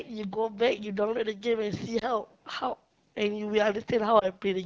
you go back you download the game and see how how and you will understand how I play the